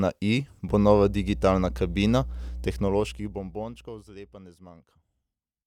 na i bo nova digitalna kabina, tehnoloških bonbončkov zlepa ne zmanjka.